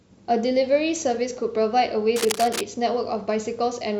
a delivery service could provide a way to turn its network of bicycles and